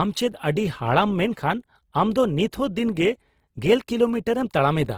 ᱟᱢ ᱪᱮᱫ ᱟᱹᱰᱤ ᱦᱟᱲᱟᱢ ᱢᱮᱱᱠᱷᱟᱱ ᱟᱢ ᱫᱚ ᱱᱤᱛᱦᱚᱸ ᱫᱤᱱᱜᱮ ᱑᱐ ᱠᱤᱞᱳᱢᱤᱴᱟᱨᱼᱮᱢ ᱛᱟᱲᱟᱢᱮᱫᱟ